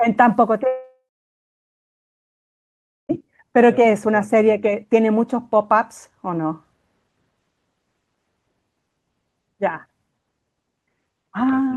En tan poco tiempo, sí. Pero que es una serie que tiene muchos pop-ups o no. Ya. Ah,